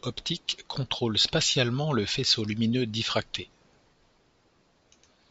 acousto-optique contrôle spatialement le faisceau lumineux diffracté.